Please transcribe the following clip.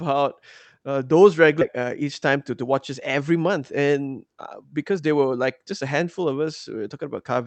about uh, those regulars uh, each time to, to watch us every month. And uh, because they were like just a handful of us, we are talking about